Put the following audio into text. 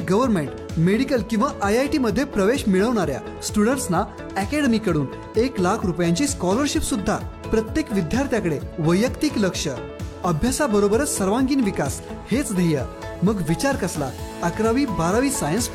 government medical किंवा I I टीमध्ये प्रवेश मिळवणाऱ्या स्टुडंट्सना अकॅडमीकडून एक लाख रुपयांची स्कॉलरशिपसुद्धा प्रत्येक विद्यार्थ्याकडे वैयक्तिक लक्ष अभ्यासाबरोबरच सर्वांगीण विकास हेच ध्येय मग विचार कसला अकरावी बारावी सायन्स